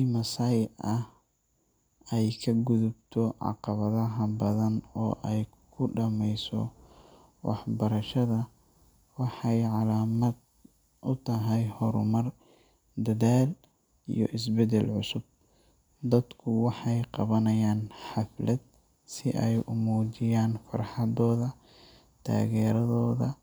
Maasai ah ay ka gudubto caqabadaha badan oo ay ku dhammayso waxbarashada waxay calaamad u tahay horumar, dadaal, iyo isbeddel cusub. Dadku waxay qabanayaan xaflad si ay u muujiyaan farxadooda, taageeradooda,